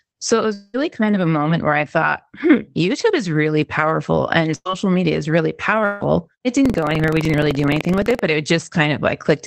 So it was really kind of a moment where I thought, hmm, YouTube is really powerful and social media is really powerful. It didn't go anywhere. We didn't really do anything with it, but it just kind of like clicked